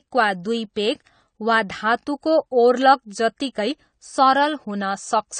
वा दुई पेग वा धातुको ओर्लक जत्तिकै सरल हुन सक्छ।